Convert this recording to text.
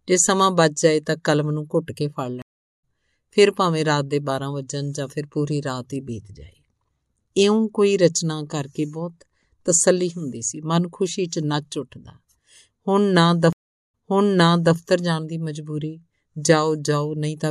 ਜੇ ਸਮਾਂ ਬਚ ਜਾਏ ਤਾਂ ਕਲਮ ਨੂੰ ਘੁੱਟ ਕੇ ਫੜ ਲੈਣਾ ਫਿਰ ਭਾਵੇਂ ਰਾਤ ਦੇ 12 ਵਜਣ ਜਾਂ ਫਿਰ ਪੂਰੀ ਰਾਤ ਹੀ ਬੀਤ ਜਾਏ ਇਉਂ ਕੋਈ ਰਚਨਾ ਕਰਕੇ ਬਹੁਤ ਤਸੱਲੀ ਹੁੰਦੀ ਸੀ ਮਨ ਖੁਸ਼ੀ 'ਚ ਨੱਚ ਉੱਠਦਾ ਹੁਣ ਨਾ ਦਫ਼ਤਰ ਜਾਣ ਦੀ ਮਜਬੂਰੀ ਜਾਓ ਜਾਓ ਨਹੀਂ ਤਾਂ